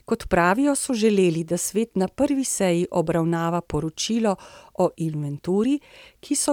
Kot pravijo, so želeli, da svet na prvi seji obravnava poročilo o inventuri, ki so